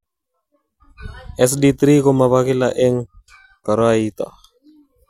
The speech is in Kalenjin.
SD3 ko mo bo kila eng koroi ito.